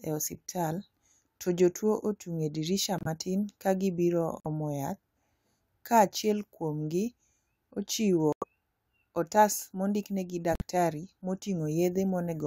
e osiptal to jotuo ochung' e dirisa matin ka gibiro omo yath ka achiel kuom gi ochiwo otas mondik ne gi daktari moting'o yedhe monego